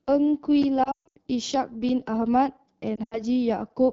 Ng Quee Lam Ishak Bin Ahmad and Haji Ya'acob